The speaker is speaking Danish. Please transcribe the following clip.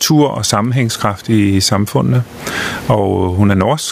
natur og sammenhængskraft i samfundene. Og øh, hun er norsk